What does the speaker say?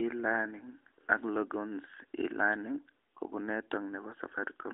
E-learning ak Longhorn's E-learning kobun network nebo Safaricom